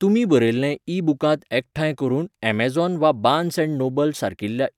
तुमी बरयल्लें ईबुकांत एकठांय करून ऍमेझॉन वा बार्न्स अँड नोबल्स सारकिल्या